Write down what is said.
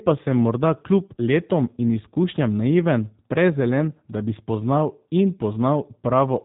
pa sem morda kljub letom in izkušnjam naiven, prezelen, da bi spoznal in poznal pravo